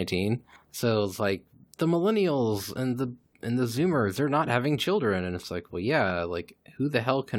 2019. So it's like the millennials and the and the zoomers, they're not having children. And it's like, well, yeah, like who the hell can